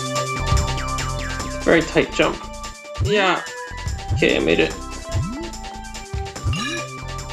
Very tight jump. Yeah. Okay, I made it.